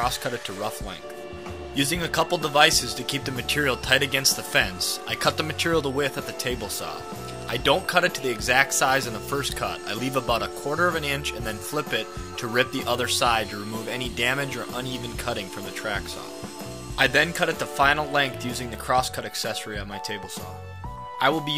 cross-cut it to rough length. Using a couple devices to keep the material tight against the fence, I cut the material to width at the table saw. I don't cut it to the exact size in the first cut. I leave about a quarter of an inch and then flip it to rip the other side to remove any damage or uneven cutting from the track saw. I then cut it to final length using the crosscut accessory on my table saw. I will be